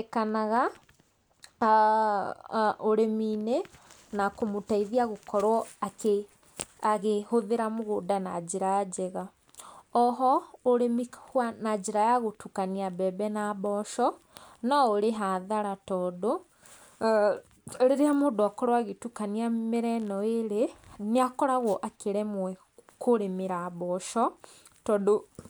yendekanaga ũrĩmi-inĩ na kũmũteithia gũkorwo akĩhũthĩra mũgũnda na njĩra njega. Ũrĩmi wa na njĩra ya gũtukania mbembe na mboco, no ũrĩ hathara tondũ rĩrĩa mũndũ akorwo agĩtukania mĩmera ĩno ĩĩrĩ nĩ akoragwo akĩremwo kũrĩmĩra mboco, tondũ